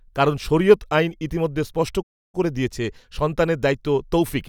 কারণ, শরিয়ত আইন ইতিমধ্যেই স্পষ্ট করে দিয়েছে, সন্তানের দায়িত্ব, তৌফিকের